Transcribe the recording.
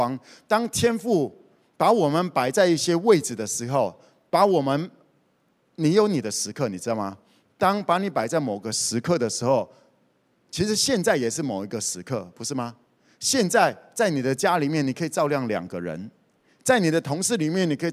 光。当天父把我们摆在一些位置的时候，把我们，你有你的时刻，你知道吗？当把你摆在某个时刻的时候，其实现在也是某一个时刻，不是吗？现在在你的家里面，你可以照亮两个人；在你的同事里面，你可以